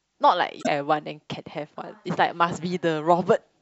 not like I want then can have one is like must be the Robert